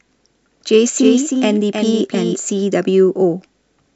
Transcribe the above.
J C N D P and C W O